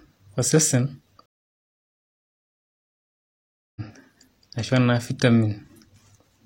osesen aish vitamin